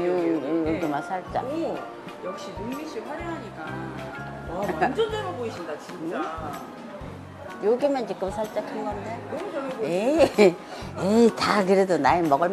여기, 여기. 여기만 살짝. 오 역시 눈빛이 화려하니까 와 완전 젊어 보이신다 진짜. 음? 여기만 지금 살짝 한 건데. 너무 젊어 보이시다. 에이, 에이 다 그래도 나이 먹을